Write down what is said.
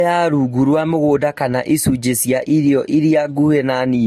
ya rungu rwa mũgũnda kana icunjĩ cia irio iria nguhĩ na Nini